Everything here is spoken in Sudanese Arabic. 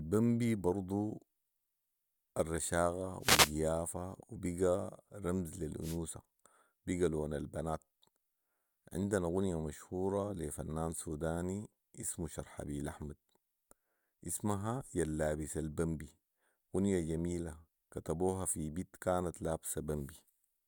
البمبي برضو الرشاقه والقيافه وبقي رمز للانوثه بقي لون البنات عندنا غنيه مشهوره لي فنان سوداني اسمه شرحبيل احمد اسمها يا اللابس البمبي غنيه جميله كتبوها في بت كانت لابسه بمبي